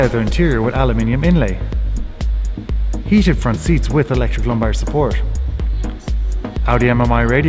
leather interior with aluminium inlay. Heated front seats with electric lumbar support. Audi MMI radio